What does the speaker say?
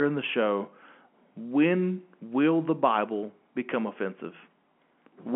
in the show, when will the Bible become offensive?